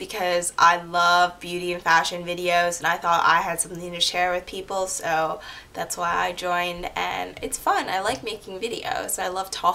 because I love beauty and fashion videos and I thought I had something to share with people so that's why I joined and it's fun. I like making videos. I love